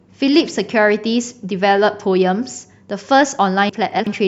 Phillip Securities developed Poems the first online trading